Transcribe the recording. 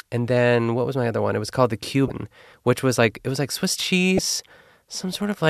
and then what was my other one? It was called the Cuban, which was like it was like Swiss cheese, some sort of